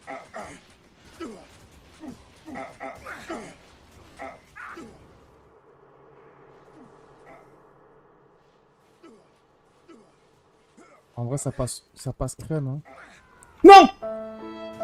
En vrai, ça passe, ça passe crème. Hein. Non